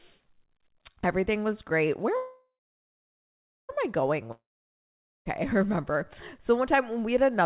Everything was great. Where am I going with okay. I remember. So one time when we had another